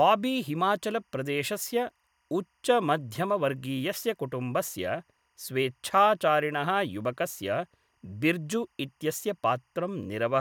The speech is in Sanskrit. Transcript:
बाबी हिमाचलप्रदेशस्य उच्चमध्यमवर्गीयस्य कुटुम्बस्य स्वेच्छाचारिणः युवकस्य बिर्जु इत्यस्य पात्रं निरवहत्